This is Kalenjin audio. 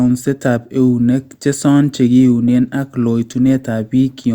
kaunseetaab ewuneek, chesoon chekiyuunen, ak loitunetab biik